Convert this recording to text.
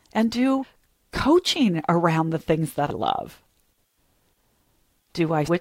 and do coaching around the things that love? Do I switch